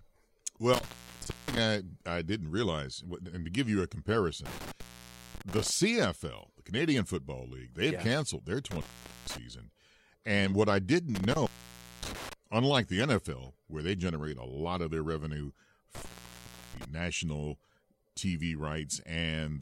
Well, I, I didn't realize, and to give you a comparison, CFL, the Canadian Football League, they've yeah. canceled their season. And what I didn't unlike the NFL, where they generate a lot of their revenue national TV rights and